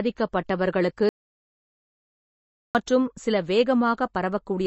பாதிக்கப்பட்டவர்களுக்கு மற்றும் சில வேகமாகப் பரவக்கூடிய